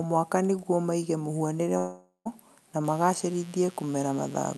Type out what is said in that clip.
mwaka nĩguo maige mũhanĩre na magacĩrithie kũmera mathangũ